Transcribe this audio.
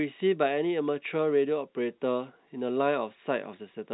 received by any amateur radio operator in the line of sight of the satellite